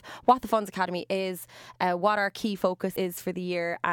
what the Funds Academy is, uh, what our key focus is for the year,